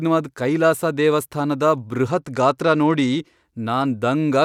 ಕೈಲಾಸ ದೇವಸ್ಥಾನದ ಬೃಹತ್ ಗಾತ್ರ ನೋಡಿ ನಾನ್ ದಂಗಾಗ್